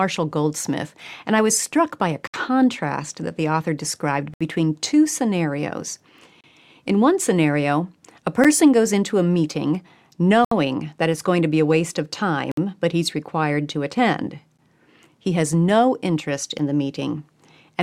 Marshall Goldsmith, and I was struck by a contrast that the author described between two scenarios. In one scenario, a person goes into a meeting knowing that it's going to be a waste of time, but he's required to attend. He has no interest in the meeting, and